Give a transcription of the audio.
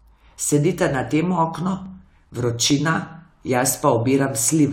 Sedita na tem oknu, vročina, jaz pa obiram slive.